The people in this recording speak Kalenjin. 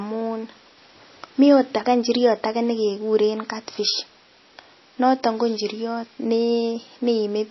amun mii ot age inchiriot age nekekuren catfish noton ko nchiriot ne nemie